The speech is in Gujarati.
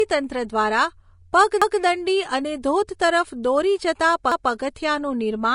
દ્વારા પગદંડી અને ધોધ તરફ દોરી જતાં પગથિયાંનું નિર્માણ